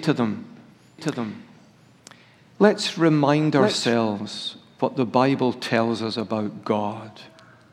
to them, Let's remind ourselves what the Bible tells us about God.